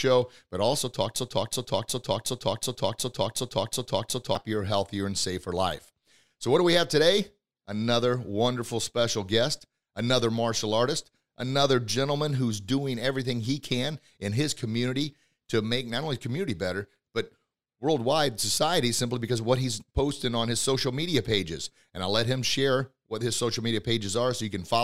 Show, but also talked happier, healthier, and safer life. So, what do we have today? Another wonderful special guest, another martial artist, another gentleman who's doing everything he can in his community to make not only community better, but worldwide society simply because what he's posting on his social media pages. And I'll let him share what his social media pages are so you can follow